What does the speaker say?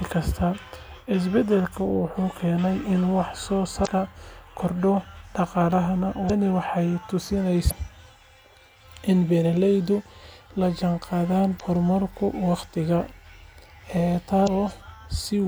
kasta. Isbeddelkan wuxuu keenay in wax soo saarka kordho, dhaqaalahana uu Tani waxay tusinaysaa in beeralaydu la jaanqaadeen horumarka wakhtiga, taasoo si